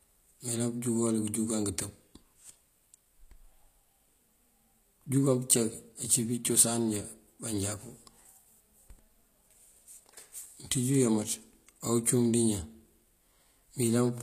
mëyëlan pëjúkan wël bëjúkan ngëtëb. Bëjúkan bëcak pí cosan njá manjakú. Mënţíj uyámaţ awucum dí iñaan mëyëlan